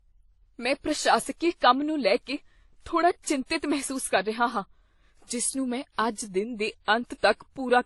ਮੈਂ ਪ੍ਰਸ਼ਾਸਕੀ ਕੰਮ ਨੂੰ ਲੈ ਕੇ ਥੋੜ੍ਹਾ ਚਿੰਤਿਤ ਮਹਿਸੂਸ ਕਰ ਰਿਹਾ ਹਾਂ ਜਿਸ ਨੂੰ ਮੈਂ ਅੱਜ ਦਿਨ ਦੇ ਅੰਤ ਤੱਕ ਪੂਰਾ